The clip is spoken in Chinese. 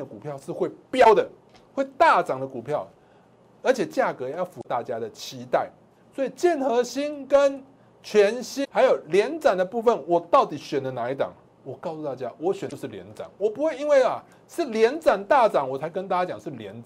的股票是会飙的，会大涨的股票，而且价格要符大家的期待。所以建和新跟全新还有连涨的部分，我到底选的哪一档？我告诉大家，我选就是连涨，我不会因为啊是连涨大涨我才跟大家讲是连